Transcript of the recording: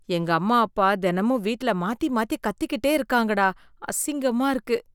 எங்கம்மா அப்பா தெனமும் வீட்ல மாத்தி மாத்தி கத்திகிட்டே இருக்கறாங்கடா, அசிங்கமா இருக்கு.